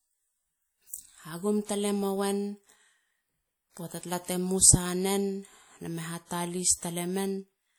nelila.